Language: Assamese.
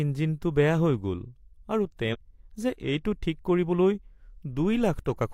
ইঞ্জিনটো বেয়া হৈ গ’ল আৰু যে এইটো ঠিক কৰিবলৈ দুই লাখ টকা